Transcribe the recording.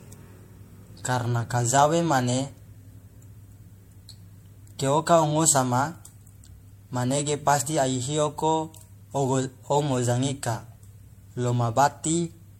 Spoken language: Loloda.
karna kajawe mane keoka wo ngosama manege pasti ai hioko o ngojangika lo ma bati